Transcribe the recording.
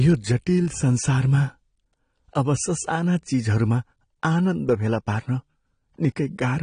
यो जटिल संसारमा अब ससाना चिजहरूमा आनन्द फेला पार्न निकै गाह्रो